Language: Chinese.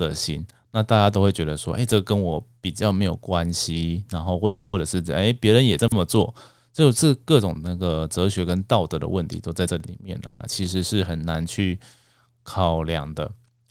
德心。那大家都会觉得说，哎，这个跟我比较没有关系，然后或者是哎，别人也这么做，就是各种那个哲学跟道德的问题都在这里面了，其实是很难去考量的。